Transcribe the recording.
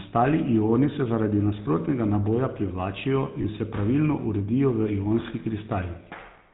Nastali ioni se zaradi nasprotnega naboja privlačijo in se pravilno uredijo v ionski kristal.